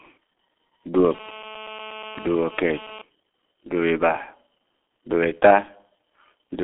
duòb, duòbòkèd, duòbèbá, duòbètà,